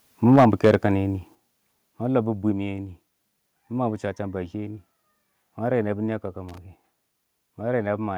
mangbɔ kɛrkan yɛ nɪ, ma lɔbbɔ bwɪɪm yɛ nɪ, ma mang bɔ yɛ nɪ, ma bɔ nɪ kaka ma, ma mɛ, ma bɔ nɪ